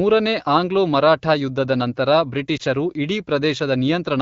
ಮೂರನೇ ಆಂಗ್ಲೋ ಮರಾಠ ಯುದ್ಧದ ನಂತರ, ಬ್ರಿಟಿಷರು ಇಡೀ ಪ್ರದೇಶದ ನಿಯಂತ್ರಣವನ್ನು